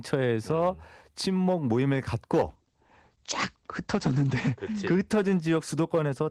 근처에서 음. 친목 모임을 갖고 쫙 흩어졌는데 그치. 그 흩어진 지역 수도권에서